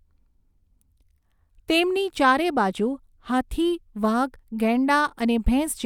તેમની ચારેબાજુ હાથી વાઘ ગેંડા અને ભેંસ